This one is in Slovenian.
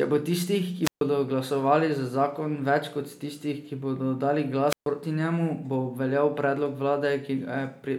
Če bo tistih, ki bodo glasovali za zakon, več kot tistih, ki bodo oddali glas proti njemu, bo obveljal predlog vlade, ki ga je